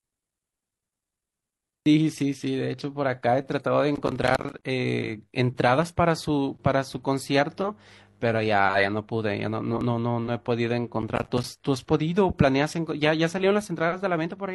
Sí, sí, sí. De hecho, por acá he tratado de encontrar eh, entradas para su para su concierto, pero ya ya no pude, ya no no no no no he podido encontrar. ¿Tú has, tú has podido? ¿Planeas? enco- ¿Ya ya salieron las entradas de la venta por